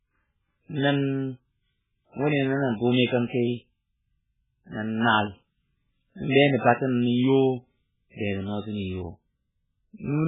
nyiYamɨwu nɨ nən nə doomɨ kənku nən naaL nə betə batən nə yo, beta nA tənə yo. Nunɨ